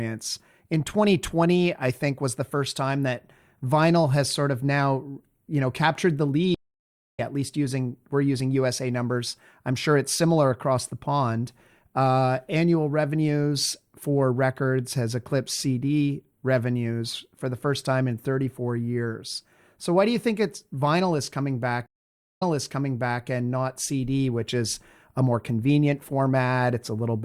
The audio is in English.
In 2020, I think was the first time that vinyl has sort of now you know captured the lead At least using we're using USA numbers. I'm sure it's similar across the pond. Uh, annual revenues for records has eclipsed CD revenues for the first time in 34 years. So why do you think it's vinyl is coming back and not CD, which is a more convenient format, it's a little